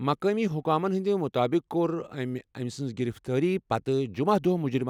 مقٲمی حُكامن ہندِ مُطٲبِق، كوٚر أمۍ ،أمۍ سٕنٛزِ گِرِفتٲری پتہٕ، جُمع دۄہ مُجرِمانہٕ